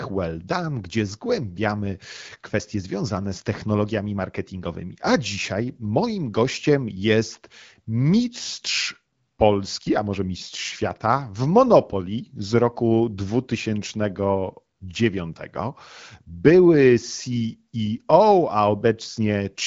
Well Done, gdzie zgłębiamy kwestie związane z technologiami marketingowymi. A dzisiaj moim gościem jest mistrz Polski, a może mistrz świata w Monopoli z roku 2009. Były CEO, a obecnie